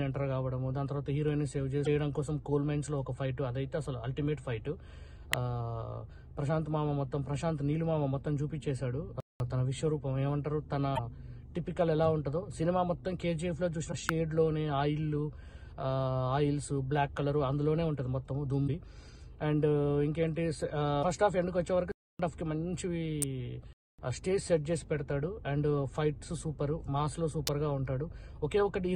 enter కావడము దాని తర్వాత హీరోయిన్ సేవ్ చేసి చేయడం కోసం కోల్ మైన్స్లో ఒక ఫైట్ అదైతే అసలు అల్టిమేట్ ఫైట్ ప్రశాంత్ మామ మొత్తం ప్రశాంత్ నీలు మామ మొత్తం చూపించేశాడు తన విశ్వరూపం ఏమంటారు తన టిపికల్ ఎలా ఉంటుందో సినిమా మొత్తం కేజీఎఫ్లో చూసినట్టు షేడ్లోనే ఆ ఇల్లు ఆయిల్స్ బ్లాక్ కలర్ అందులోనే ఉంటుంది మొత్తం దుమ్ము ధూళి అండ్ ఇంకేంటి ఫస్ట్ హాఫ్ ఎండ్కి వచ్చే వరకు హాఫ్కి మంచివి స్టేజ్ సెట్ చేసి పెడతాడు అండ్ ఫైట్స్ సూపర్ మాస్లో సూపర్గా ఉంటాడు ఒకే ఒకటి